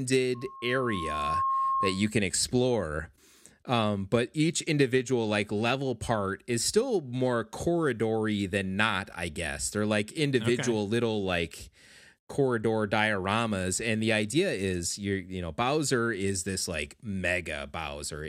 area that you can explore. Um, but each individual like level part is still more corridory than not, I guess. They're like individual okay. little like corridor dioramas and the idea is you you know Bowser is this like mega Bowser and